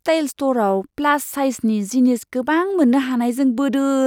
स्ट'रआव plus साइजनि जिनिस गोबां मोननो हानायजों बोदोर